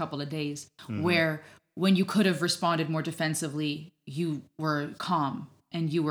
couple of days mm-hmm. where when you could have responded more defensively you were calm and you